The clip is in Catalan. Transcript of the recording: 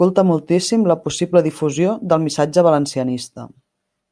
moltíssim la possible difusió del missatge valencianista.